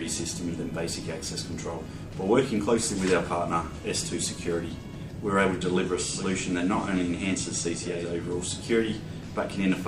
system than basic access control. By working closely with our partner, S2 Security, we were able to deliver a solution that not only enhances CCA's overall security, but can